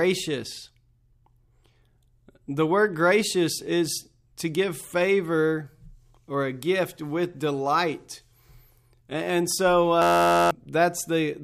gracious. The word gracious is to give favor or a gift with delight. And so that's the, the